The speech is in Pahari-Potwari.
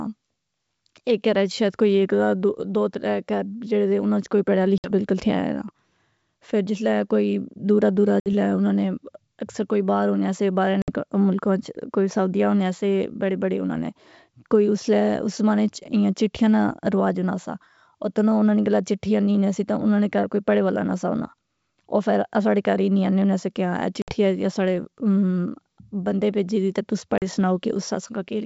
ایک گھرا اچ شاید کوئی اک دو ترہ گھر جڑے دے اناں اچ کوئی پڑھا لکھیا بلکل تھیا نہ۔ فر جسلے کوئی دورہ دورہ جسلے اناں نے اکثر کوئی بار ہونیا سے بارہ ملکاں اچ کوئی سعودیہ ہونیا سے، بڑے بڑے اناں نے۔ کوئی اسلے اس زمانے اچ ایاں چٹھیاں نہ رواج ہونا سا۔ اتنا اناں نی گلہ چٹھی آنی نہ سی تہ اناں نے گھر کوئی پڑھے والا نہ سا ہونہ۔ او فر اساڑے گھر ہنی آنے ہونے سے کہ ہاں اے چٹھی آئی دی اساڑے بندے پیجی دی تہ توس پڑھی سناؤ کہ اس آساں کا کہ